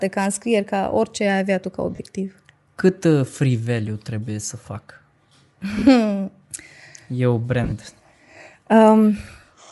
ca înscrieri, ca orice ai avea tu ca obiectiv. Cât uh, free value trebuie să fac? Hmm. Eu brand. Um,